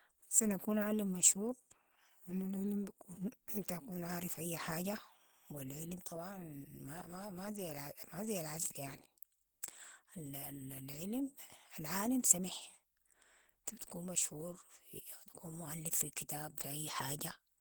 احسن اكون عالم مشهور، ،- اكون عارف أي حاجة و العلم طبعا ما زي ما زي العزف يعني، العلم، العالم سمح، انت بتكون مشهور، تكون معلم في كتاب، في أي حاجة،